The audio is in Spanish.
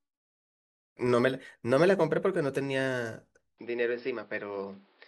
no me la, no me la compré porque no tenía dinero encima, pero...